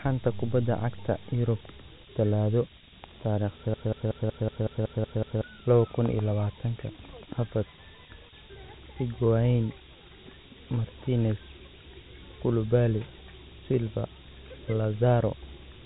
Xanta Kubadda Cagta Yurub Talaado 19.05.2020: Havertz, Higuain, Martinez, Koulibaly, Silva, Lazaro